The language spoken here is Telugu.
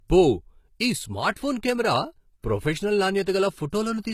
అబ్బో! ఈ స్మార్ట్ఫోన్ కెమెరా ప్రొఫెషనల్ నాణ్యత గల ఫోటోలను